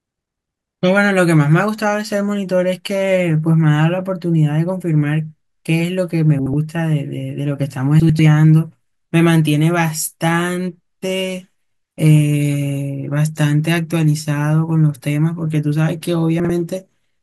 No, bueno, lo que más me ha gustado de ser monitor es que pues me ha dado la oportunidad de confirmar qué es lo que me gusta de, de- de lo que estamos estudiando. Me mantiene bastante, eh, bastante actualizado con los temas, porque tú sabes que obviamente,